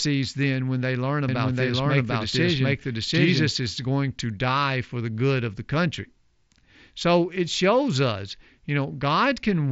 then, when they learn about this, make the decision Jesus is going to die for the good of the country. So it shows us, you know, God can